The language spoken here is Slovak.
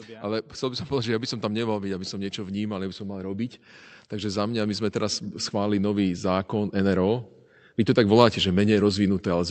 Ale chcel by som povedať, že ja by som tam nemal byť, aby som niečo vnímal, aby som mal robiť. Takže za mňa, my sme teraz schválili nový zákon NRO, vy to tak voláte, že menej rozvinuté, ale